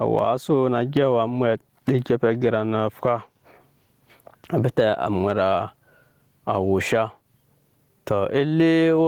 a waa oso na gyɛp awa mwɛt je gyɛpe alaŋ na fwa na bete a mwɛt a